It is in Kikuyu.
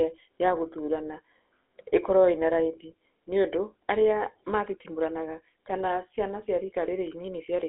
ya gũthurana ĩkorwe ĩna raithi, nĩũdũ arĩa mathitimũrana kana ciana cia rika inini ciarĩ